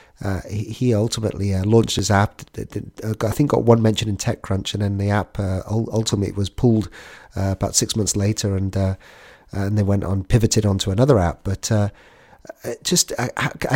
uh, he ultimately uh, launched his app. Uh, I think got one mention in TechCrunch, and then the app uh, ultimately was pulled about six months later, and and they went on pivoted onto another app, but. Uh, just uh,